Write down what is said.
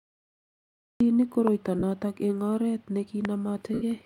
kiboitinik koroito noto eng oret ne kinomoti gei